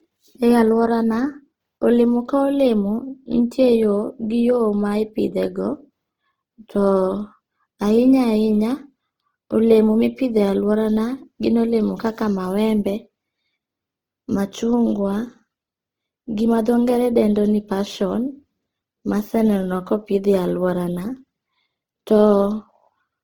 E aluorana, olemo ka olemo nitie yo gi yo ma ipithego, to ahinya ahinya, olemo ma ipitho e aluorana gin olemo kaka mawembe, machungwa gi ma tho ngere dendo ni passion mase neno kopithie e aluorana , to